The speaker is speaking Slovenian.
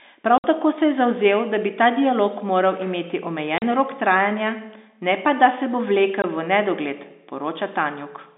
Prav tako se je zavzel, da bi ta dialog moral imeti omejen rok trajanja, ne pa da se bo vlekel v nedogled, poroča Tanjug.